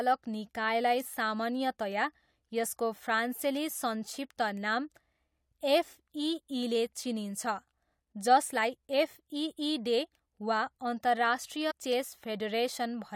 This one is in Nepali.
निकायलाई सामान्यतया यसको फ्रान्सेली संक्षिप्त नाम एफइईले चिनिन्छ जसलाई एफइइडे, वा अन्तर्राष्ट्रिय चेस फेडरेसन